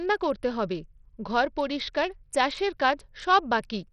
রান্না করতে হবে, ঘর পরিষ্কার, চাষের কাজ সব বাকি।